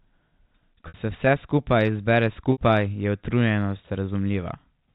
se vse skupaj zbere skupaj, je utrujenost razumljiva.